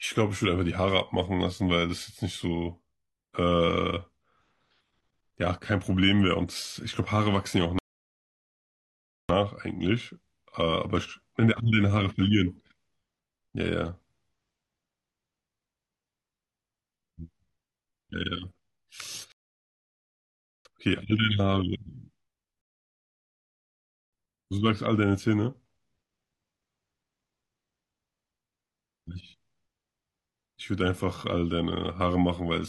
ich glaube, ich würde einfach die Haare abmachen lassen, weil das jetzt nicht so, äh, ja, kein Problem wäre. Und ich glaube, Haare wachsen ja auch nach eigentlich. Äh, aber ich, wenn der alle deine Haare verlieren. Ja, ja. Ja, ja. Okay, all deine Haare. Du sagst all deine Zähne. Ich, ich würde einfach all deine Haare machen, weil es